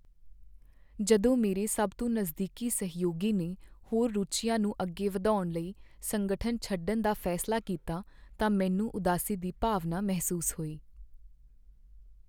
ਜਦੋਂ ਮੇਰੇ ਸਭ ਤੋਂ ਨਜ਼ਦੀਕੀ ਸਹਿਯੋਗੀ ਨੇ ਹੋਰ ਰੁਚੀਆਂ ਨੂੰ ਅੱਗੇ ਵਧਾਉਣ ਲਈ ਸੰਗਠਨ ਛੱਡਣ ਦਾ ਫੈਸਲਾ ਕੀਤਾ ਤਾਂ ਮੈਨੂੰ ਉਦਾਸੀ ਦੀ ਭਾਵਨਾ ਮਹਿਸੂਸ ਹੋਈ।